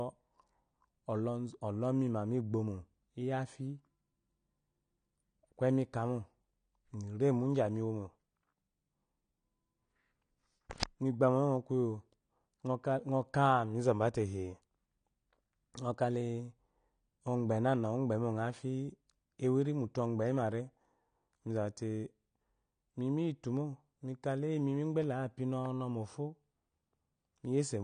ɔlɔmima bigbomo iyi afi keyi mikamo miremu bigbomo iyi afi keyi mikamo miremu gyamwomo migbama oyomi kuyo mika mizabate ee no kala ogbe nana ogbe monga afi ewiri muutu ogbeyimare mizɔte miyitu mo mika le eyi migbelaya pinna mofo